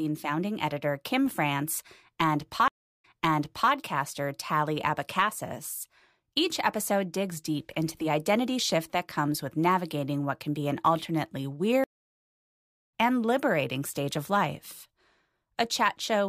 founding editor Kim France and podcaster Tally Abecassis, each episode digs deep into the identity shift that comes with navigating what can be an alternately weird and liberating stage of life. A chat show